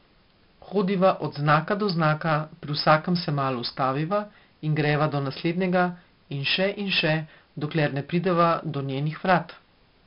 Hodiva od znaka do znaka, pri vsakem se malo ustaviva in greva do naslednjega in še in še, dokler ne prideva do njenih vrat.